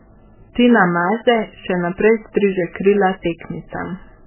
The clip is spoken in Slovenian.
Tina Maze še naprej striže krila tekmicam.